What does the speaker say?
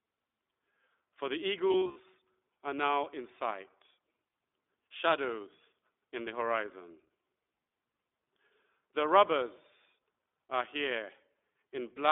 For the eagles are now in sight, shadows in the horizon. The robbers are here in